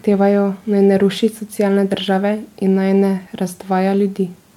zahtevajo, naj ne ruši socialne države in naj ne razdvaja ljudi.